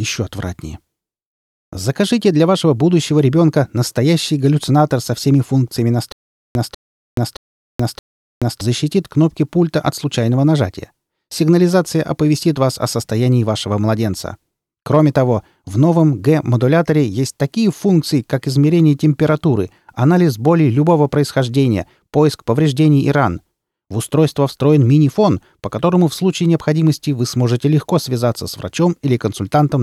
еще отвратнее. Закажите для вашего будущего ребенка настоящий галлюцинатор со всеми функциями настройки. защитит кнопки пульта от случайного нажатия. Сигнализация оповестит вас о состоянии вашего младенца. Кроме того, в новом Г-модуляторе есть такие функции, как измерение температуры, анализ боли любого происхождения, поиск повреждений и ран. В устройство встроен мини-фон, по которому в случае необходимости вы сможете легко связаться с врачом или консультантом